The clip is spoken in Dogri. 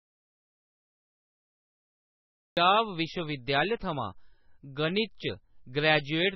पंजाब विश्व-विद्यालय थमां गणित च ग्रेजुएट